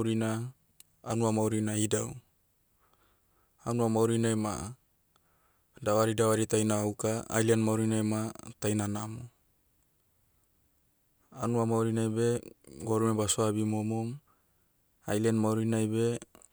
maurina, hanua maurina idau. Hanua maurinai ma, davari davari taina auka, ailen maurinai ma, taina namo. Hanua maurinai beh, gwarume basio abi momom, ailen maurinai beh,